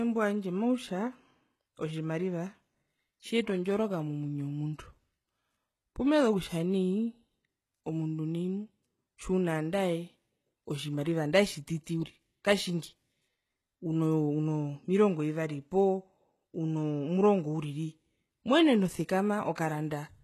imbo wandje mautja otjimariva tjiyeta ondjoroka momwinyo womundu pumezu kutja nai omundu nai nu tjiuna nandae otjimariva nandae otjititi uriri katjingi uno uno mirongo vivari poo uno murongo uriri moenene osekama okaranda